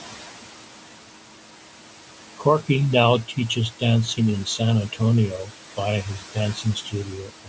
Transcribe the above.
Corky now teaches dancing in San Antonio via his dancing studio,